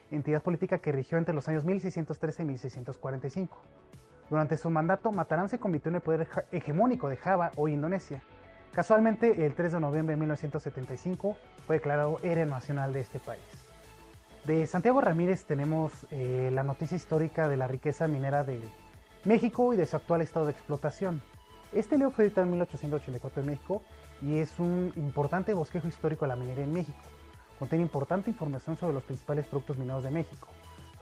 entidad política que rigió entre los años 1613 y 1645. Durante su mandato, Mataram se convirtió en el poder hegemónico de Java o Indonesia. Casualmente, el 3 de noviembre de 1975 fue declarado héroe nacional de este país. De Santiago Ramírez tenemos eh, la noticia histórica de la riqueza minera de México y de su actual estado de explotación. Este libro fue editado en 1884 en México y es un importante bosquejo histórico de la minería en México. Contiene importante información sobre los principales productos mineros de México,